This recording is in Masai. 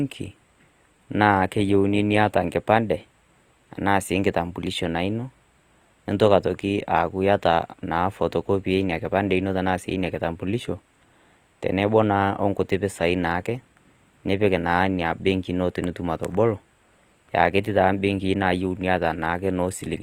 benki naa keyieuni niata enkipande enaa sii enkitambulisho eno nintoki aku eyata photocopy enkipande eno tenebo oo nkuti pisai naa ake nipik ena benki ino tenitum atabolo aa ketii benkii nayieu niata njilingini yio are